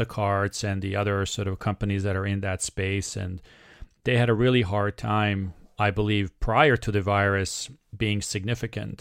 Instacarts and the other sort of companies that are in that space, and they had a really hard time, I believe, prior to the virus being significant.